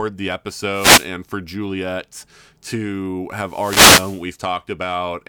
the episode and for Juliet to have already known what we've talked about